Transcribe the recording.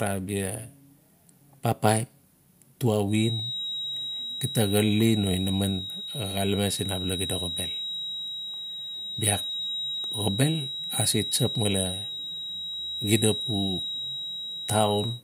abia papaip gita xalili no inaman xalame sin abala xida xobel. Bia lokobel ase tsap male xida pu town